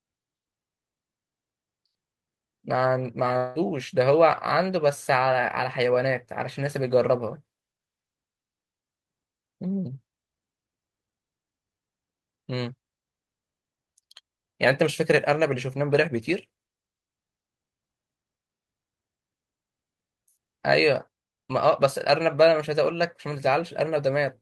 ما عن- ما عندوش ده هو عنده بس على على حيوانات علشان الناس بيجربها مم. مم. يعني انت مش فاكر الارنب اللي شفناه امبارح بيطير ايوه ما اه بس الارنب بقى انا مش عايز اقول لك عشان ما تزعلش الارنب ده مات